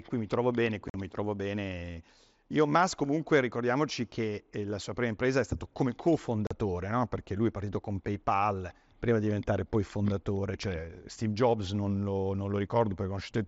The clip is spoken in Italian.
qui mi trovo bene, qui non mi trovo bene. Io Mas comunque ricordiamoci che eh, la sua prima impresa è stato come cofondatore, no? perché lui è partito con PayPal prima di diventare poi fondatore, cioè Steve Jobs non lo, non lo ricordo perché conoscete